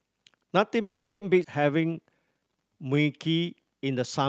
nothing beats having Mui Kee in the summer